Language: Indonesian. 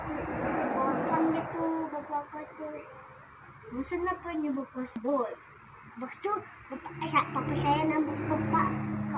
itu bosan gitu bapak kau tuh bosan apa bapak bos bos tuh bapak, eh, bapak saya nambah bapak